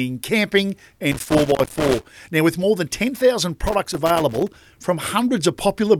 camping, and 4x4. Now, with more than 10,000 products available from hundreds of popular